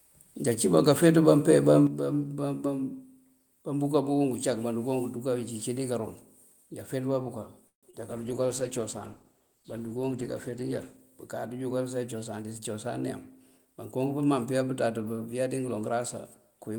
njá cíba kafeţ bambúka búkunk ucak bandúkoon ací dí karúm. Njá feţëba bukal nja kadú júkalësa cosan. Ba dúkoon dí kafeţ njá bukáaţa júkalësa cosan, díiţ cosan neem. Mankowuŋ pëman pëyá pëţaţ pëyá dí ngëloŋ ngërasa këwín bakáki